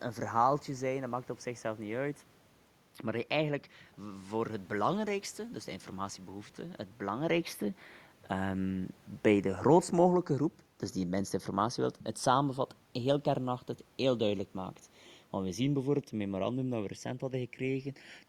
een verhaaltje zijn, dat maakt op zichzelf niet uit. Maar eigenlijk voor het belangrijkste, dus de informatiebehoefte, het belangrijkste ehm, bij de grootst mogelijke groep, dus die mensen minste informatie wilt, het samenvat heel kernachtig, heel duidelijk maakt. Want we zien bijvoorbeeld het memorandum dat we recent hadden gekregen,